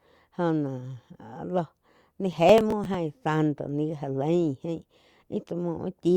noh ló je muo ain santo li ja lain jain íh tsá muo úh chí